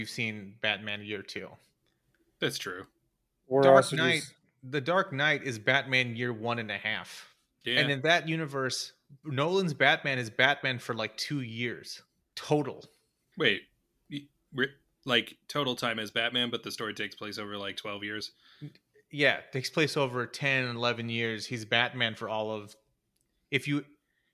seen Batman Year Two. That's true. Or Dark Knight. Just... The Dark Knight is Batman Year One and a half. Yeah. And in that universe, Nolan's Batman is Batman for like two years total. Wait, like total time as Batman, but the story takes place over like 12 years? Yeah, takes place over 10, 11 years. He's Batman for all of. If you.